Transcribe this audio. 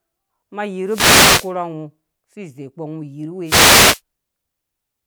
ma yirhu ubinkikorha ngɔ si zeikpɔ ngo yiruwe